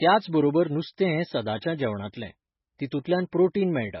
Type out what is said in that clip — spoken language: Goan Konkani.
त्याचबरोबर नुस्तें हें सदांच्या जेवणातलें. तितूंतल्यान प्राॅटिन मेळटा